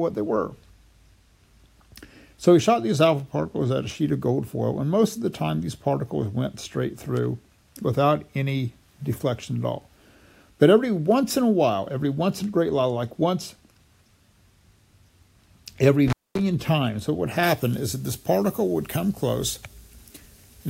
what they were. So he shot these alpha particles at a sheet of gold foil, and most of the time these particles went straight through without any deflection at all. But every once in a while, every once in a great while, like once every million times, what would happen is that this particle would come close and